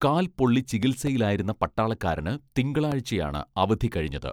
കാൽപൊള്ളി ചികിത്സയിലായിരുന്ന പട്ടാളക്കാരന് തിങ്കളാഴ്ച്ചയാണ് അവധി കഴിഞ്ഞത്